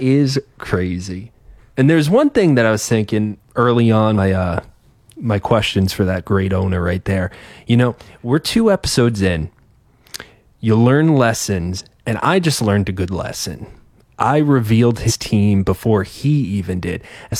is crazy. And there's one thing that I was thinking early on my uh, my questions for that great owner right there. You know, we're two episodes in. You learn lessons and I just learned a good lesson. I revealed his team before he even did. lesson